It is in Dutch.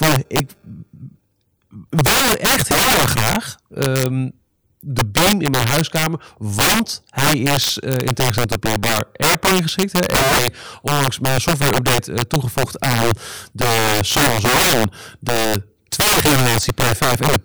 wil, ik wil echt heel erg graag... Ehm, de beam in mijn huiskamer. Want hij is eh, in tegenstelling tot Playbar Airplay geschikt. Hè? Mhm. Airplay onlangs met een software-update eh, toegevoegd aan de Sonos One. De tweede generatie Play 5 en de